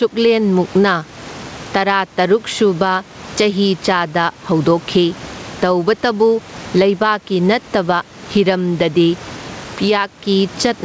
ꯁꯨꯛꯂꯦꯟꯃꯨꯡꯅ ꯇꯔꯥꯇꯔꯨꯛ ꯁꯨꯕ ꯆꯍꯤꯆꯥꯗ ꯍꯧꯗꯣꯛꯈꯤ, ꯇꯧꯕꯇꯕꯨ ꯂꯩꯕꯥꯛꯀꯤ ꯅꯠꯇꯕ ꯍꯤꯔꯝꯗꯗꯤ ꯄ꯭ꯌꯥꯛꯀꯤ ꯆꯠꯅ